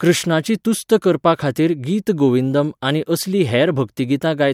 कृष्णाची तुस्त करपाखातीर गीत गोविंदम आनी असलीं हेर भक्तिगितां गायतात.